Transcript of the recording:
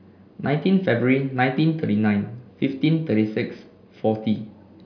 nineteen February nineteen thirty nine fifteen thirty six forty